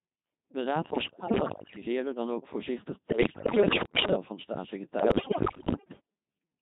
De Raad van State adviseerde dan ook voorzichtig tegen het wetsvoorstel van staatssecretaris Van Huffelen.